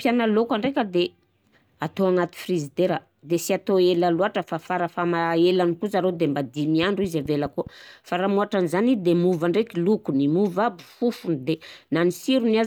laoka ndraika de atao agnaty frizidera de sy atao ela loatra fa fara fahama- elany kosa rô de mba dimy andro izy avela akô fa raha mihoatran'zany de miova ndraiky lokony, miova aby fofony de na ny sirony